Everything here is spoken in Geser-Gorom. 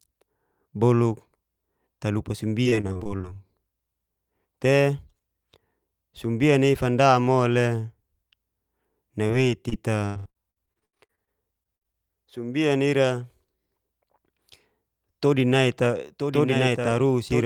boluk talupa sumbian'a boluk te sumbian'a ifanda mole nawei tita sumbian'a ira todi nai tarus ira